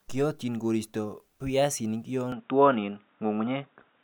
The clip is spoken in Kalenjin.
Kiotyin koristo biaisinik yon twonen ng'ung'unyek.